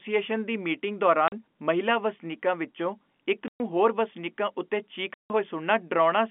association ਦੀ meeting ਦੌਰਾਨ ਮਹਿਲਾ ਵਸਨੀਕਾਂ ਵਿੱਚੋਂ ਇੱਕ ਨੂੰ ਹੋਰ ਵਸਨੀਕਾਂ ਉੱਤੇ ਚੀਕਦੇ ਹੋਏ ਸੁਣਨਾ ਡਰਾਉਣਾ